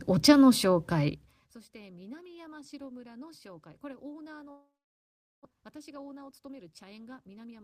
お茶の紹介、そして南山城村の紹介これオーナーの私がオーナーを務める茶園が南山